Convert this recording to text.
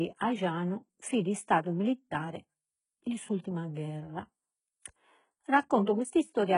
ajanu, fit istadu militare in s’ultima gherra. Racconto custa istoria